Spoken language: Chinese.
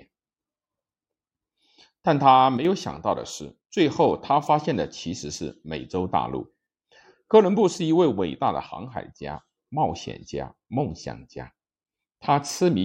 但他没有想到的是，最后他发现的其实是美洲大陆。哥伦布是一位伟大的航海家、冒险家、梦想家，他痴迷